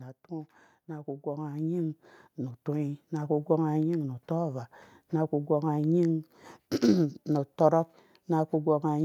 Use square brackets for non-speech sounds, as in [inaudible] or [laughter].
ba atɔɔ naku gɔnga nyim ha tɔvaa naku gɔnga nyin [noise] nu tɔrɔk. anku gɔnga